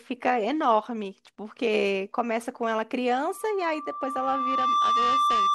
fica enorme, tipo, porque começa com ela criança e aí depois ela vira adolescente,